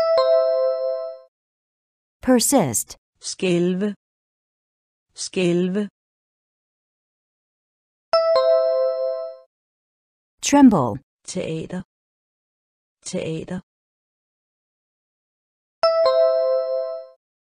Persist. Skælve. Skælve. Tremble. Teater. Teater.